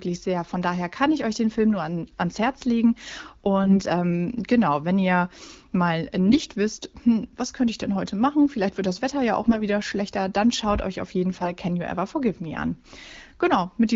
wirklich sehr. Von daher kann ich euch den Film nur an, ans Herz legen. Und ähm, genau, wenn ihr mal nicht wisst, hm, was könnte ich denn heute machen? Vielleicht wird das Wetter ja auch mal wieder schlechter. Dann schaut euch auf jeden Fall Can You Ever Forgive Me an. Genau, mit